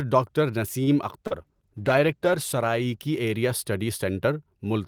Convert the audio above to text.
doctor Naseem Akhtar, director Saraiki area study centre,